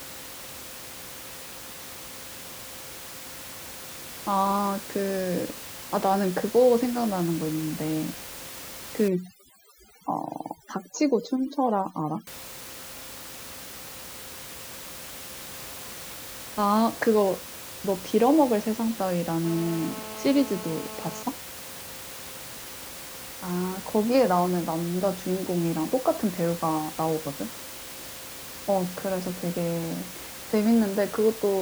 아, 그, 아, 나는 그거 생각나는 거 있는데, 그, 어, 닥치고 춤춰라, 알아? 아, 그거, 너 빌어먹을 세상 따위라는 시리즈도 봤어? 아, 거기에 나오는 남자 주인공이랑 똑같은 배우가 나오거든? 어, 그래서 되게 재밌는데 그것도